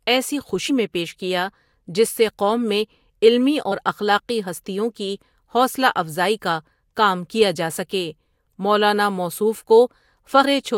ایسی خوشی میں پیش کیا جس سے قوم میں علمی اور اخلاقی ہستیوں کی حوصلہ افزائی کا کام کیا جا سکے مولانا موصوف کو فخرے